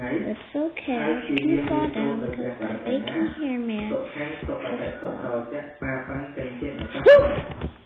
It's okay you fall down because the baking hair man mm-hmm.